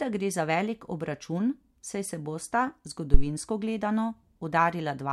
gre za velik obračun, saj se bosta, zgodovinsko gledano, udarila dva